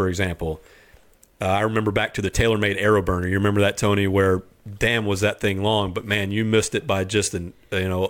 example. Uh, I remember back to the TaylorMade AeroBurner. You remember that Tony, where damn was that thing long, but man, you missed it by just an you know